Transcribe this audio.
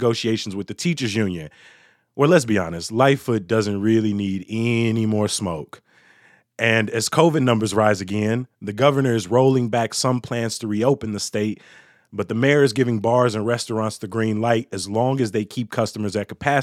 negotiations with the teachers union. Well, let's be honest, Lightfoot doesn't really need any more smoke. And as COVID numbers rise again, the governor is rolling back some plans to reopen the state but the mayor is giving bars and restaurants the green light as long as they keep customers at capacity.